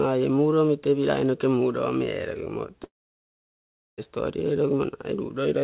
mwaimulwae nitebilae mkemudomyela yuno, ntege aistatiliglinii arubela